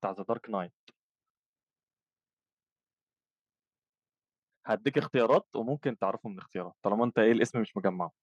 بتاع ذا دارك نايت هديك اختيارات وممكن تعرفه من الاختيارات طالما انت ايه الاسم مش مجمعه